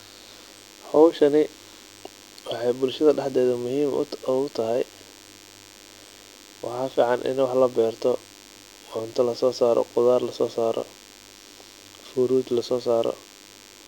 Howshani wexey bulshada dexde muhiim ogutahay waxa fican inni wax lasosarto oo cunto la bero oo furut lasosaro